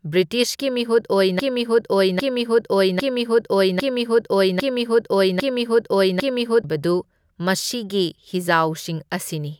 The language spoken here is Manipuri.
ꯕ꯭ꯔꯤꯇꯤꯁꯀꯤ ꯃꯤꯍꯨꯠ ꯑꯣꯏꯅ ꯆꯠꯈꯤꯕꯗꯨ ꯃꯁꯤꯒꯤ ꯍꯤꯖꯥꯎꯁꯤꯡ ꯑꯁꯤꯅꯤ꯫